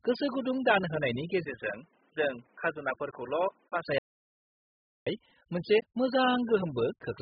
गोसोगुदुं दान होनायनि गेजेरजों, जों खाजोनाफोरखौल' बासायाखै, मोनसे मोजां गोहोमबो